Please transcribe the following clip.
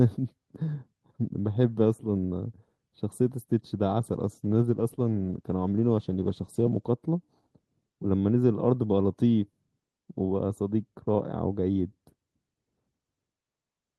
بحب اصلا شخصية ستيتش ده عسل اصلا نزل اصلا كانوا عاملينه عشان يبقى شخصية مقاتلة ولما نزل الارض بقى لطيف وبقى صديق رائع وجيد